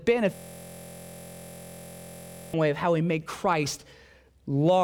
benefit way of how we make Christ large